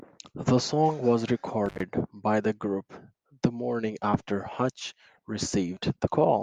The song was recorded by the group the morning after Hutch received the call.